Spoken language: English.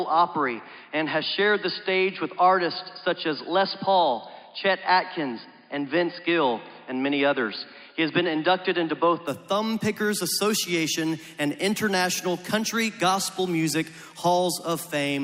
Opry and has shared the stage with artists such as Les Paul, Chet Atkins, and Vince Gill, and many others. He has been inducted into both the Thumb Pickers Association and International Country Gospel Music Halls of Fame.